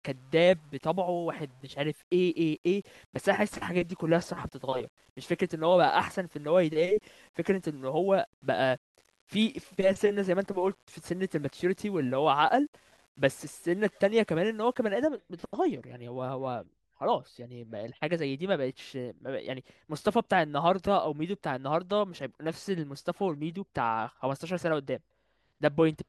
كذاب بطبعه واحد مش عارف ايه ايه ايه بس انا حاسس الحاجات دي كلها الصراحه بتتغير مش فكره ان هو بقى احسن في ان هو يضايق فكره ان هو بقى في فيها سنه زي ما انت ما قلت في سنه الماتشوريتي واللي هو عقل بس السنه التانية كمان ان هو كبني ادم بتتغير يعني هو هو خلاص يعني بقى الحاجه زي دي ما بقتش ما بق- يعني مصطفى بتاع النهارده او ميدو بتاع النهارده مش هيبقى نفس المصطفى والميدو بتاع 15 سنه قدام ده البوينت